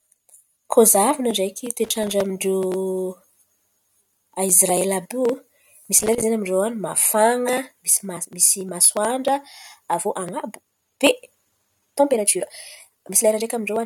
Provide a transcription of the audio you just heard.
Koa zahavan̈a ndraiky toetrandra amin-drô a Izrael àby io, misy lera zen̈y amin-drô an̈y mafana misy ma- misy masoandra, avô an̈abo be tamperatiora. Misy lera ndraiky amin-drô